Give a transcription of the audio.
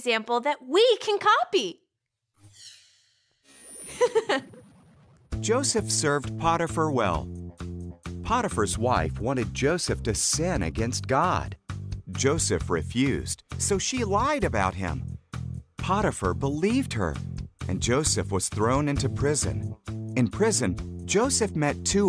example that we can copy. Joseph served Potiphar well. Potiphar's wife wanted Joseph to sin against God. Joseph refused, so she lied about him. Potiphar believed her, and Joseph was thrown into prison. In prison, Joseph met two